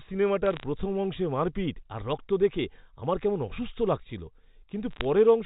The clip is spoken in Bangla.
সিনেমাটার প্রথম অংশে মারপিট আর রক্ত দেখে আমার কেমন অসুস্থ লাগছিল, কিন্তু পরের